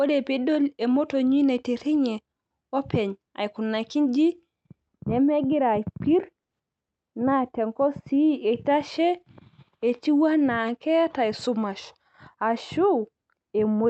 ore pee idol emotonyi naitiringe openy aikunaki iji nemeigira aipir. naa tenkop sii eitashe, etiu anaa keeta esumsh, arashu emuoi,